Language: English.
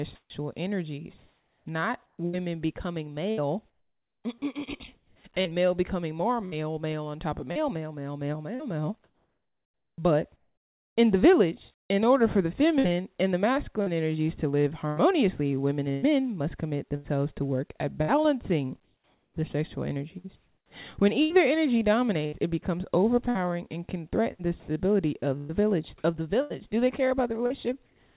sexual energies, not women becoming male and male becoming more male, male on top of male, male, male, male, male, male. But in the village, in order for the feminine and the masculine energies to live harmoniously, women and men must commit themselves to work at balancing their sexual energies. When either energy dominates, it becomes overpowering and can threaten the stability of the village. Of the village, do they care about the relationship?